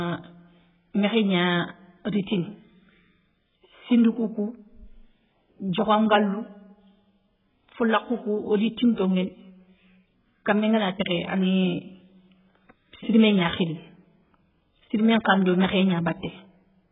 mékhé gna ritini, sindoukoukou, diokha ngalou. folakhou kou, odi tinto nguéni, kamé ngana tékhé ani sirimé gna khili, sirimé nkhan do mékhé gna baté,